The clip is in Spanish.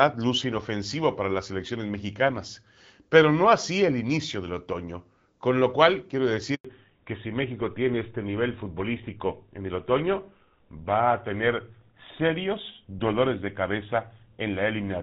luce inofensivo para las elecciones mexicanas, pero no así el inicio del otoño, con lo cual quiero decir que si México tiene este nivel futbolístico en el otoño, va a tener serios dolores de cabeza en la